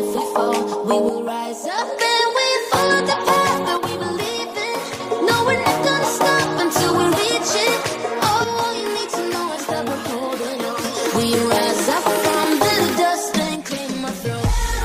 we fall, we will rise up.